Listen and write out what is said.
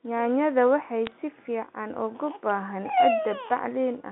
Yaanyada waxay si fiican uga baxaan ciidda bacrin